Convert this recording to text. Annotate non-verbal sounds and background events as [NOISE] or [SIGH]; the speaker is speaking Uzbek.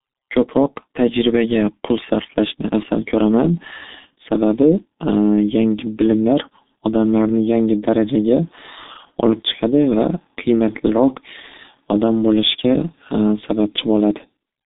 Ko'proq tajribaga pul sarflashni afzal ko'raman sababi [HESITATION] yangi bilimlar odamlarni yangi darajaga olib chiqadi va qiymatliroq odam bo'lishga [HESITATION] sababchi bo'ladi.